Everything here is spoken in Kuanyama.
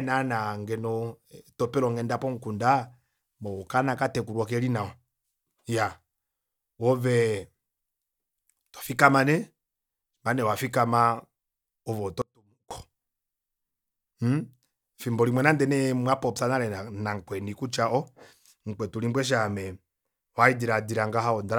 naana ngeno topele onghenda pomukunda okaana katekulwa okeli nawa iyaa ovee tofikama nee shaane wafikama ove oto mhh fimbo limwe nande nee mwapopya nale namukweni kutya oo mukwetu limbwesha aame ohaidilaadila ngaha ondahala